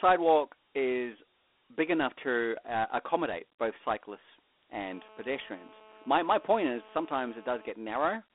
sidewalk is big enough to uh, accommodate both cyclists and pedestrians. My my point is sometimes it does get narrow,